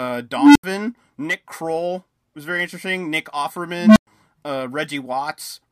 uh, Donovan, Nick Kroll was very interesting. Nick Offerman, uh, Reggie Watts,